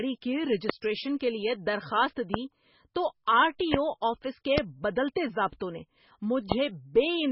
کی رجسٹریشن کے لیے درخواست دی تو آر ٹی او آفس کے بدلتے ضابطوں نے مجھے بے